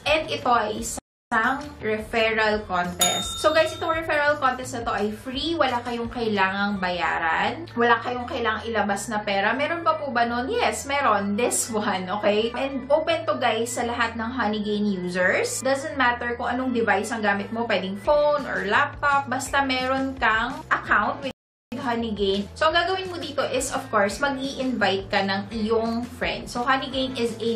And ito ay isang referral contest. So guys, itong referral contest na to ay free. Wala kayong kailangang bayaran. Wala kayong kailangang ilabas na pera. Meron pa po ba nun? Yes, meron. This one, okay? And open to guys sa lahat ng Honeygain users. Doesn't matter kung anong device ang gamit mo. Pwedeng phone or laptop. Basta meron kang account with Honeygain. So, ang gagawin mo dito is, of course, mag invite ka ng iyong friend. So, Honeygain is a